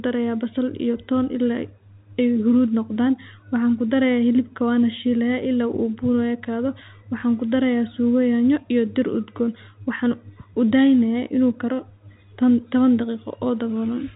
kudareya basal iyo toon ilaa ay huruud noqdaan waxaan kudareya hilibka waana shiileya ilaa uu buur uekaado waxaan kudareya suugo yanyo iyo dir udgoon waxaan udaayneyaa inuu karo toban daqiiqo oo daboolan